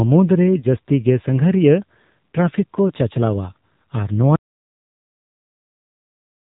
ᱢᱩᱫᱽᱨᱮ ᱡᱟᱥᱛᱤᱜᱮ ᱥᱟᱸᱜᱷᱟᱨᱤᱭᱟᱹ ᱴᱨᱟᱯᱷᱤᱠ ᱠᱚ ᱪᱟᱪᱞᱟᱣᱼᱟ ᱟᱨ ᱱᱚᱣᱟ